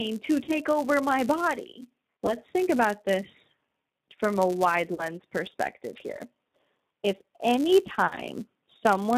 to take over my body. Let's think about this from a wide lens perspective here. If any time someone